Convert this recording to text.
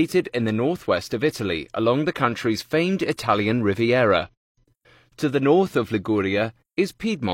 in the northwest of Italy along the country's famed Italian Riviera. To the north of Liguria is Piedmont,